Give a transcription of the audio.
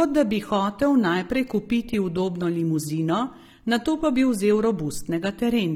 Kot da bi hotel najprej kupiti udobno limuzino, nato pa bi vzel robustnega terenca.